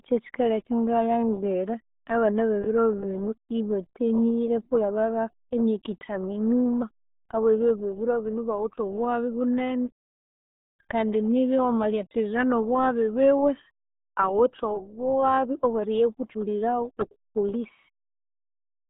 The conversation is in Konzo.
kyekyikaleka ingalangira abana bebiro binu ibatsemire kulenga ababa emyaka ithanu enyuma habweribya abebirobinu bawithe obughabe bunene kandi nibya wamalyathirira nobughabe bwiwe, awithe obughabe obweriyakuthulirawu okwa police.